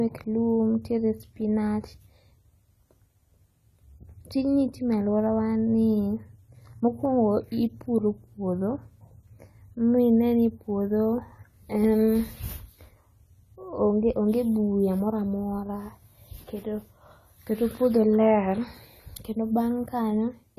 mek lum niere spinach tijni itomo e aluorawani mokuongo ipuro puodho ma ineni puodho onge buya mora mora kendo puotho ler kendo bang' kanyo